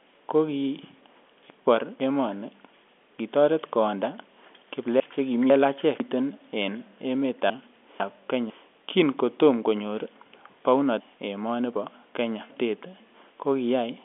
kokii bor emoni kitoret koonda kiplelachek chekimiten en emetab kenya kingo tom konyor bounotet emoni bo kenya kokiyai